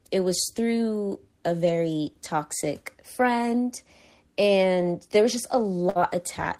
it was through a very toxic friend and there was just a lot attached